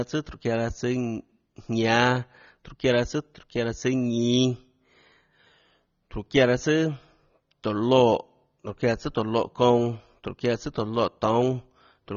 tsùâ çíã çiáã raâ tsùâjñánâ. tróhå çiáã tsùâ çíã çiáã raâ tsùâ ñínâ, tróhå çiáã tsùà tóhå loè, tróhå çiáã tsùâ tóå loè kounã, tróhå çiáã tsùâ tóå loè toúnâ, tróhå